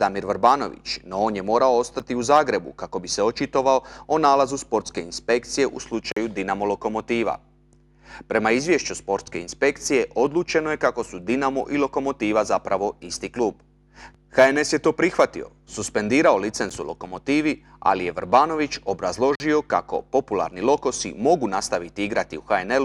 Damir Vrbanović, no on je morao ostati u Zagrebu kako bi se očitovao o nalazu sportske inspekcije u slučaju Dinamo Lokomotiva. Prema izvješću sportske inspekcije odlučeno je kako su Dinamo i Lokomotiva zapravo isti klub. HNS je to prihvatio, suspendirao licencu lokomotivi, ali je Vrbanović obrazložio kako popularni lokosi mogu nastaviti igrati u HNL-u